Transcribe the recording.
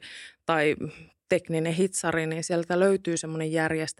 tai tekninen hitsari, niin sieltä löytyy semmoinen järjestelmä,